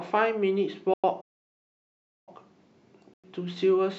five minutes' Walk to Civil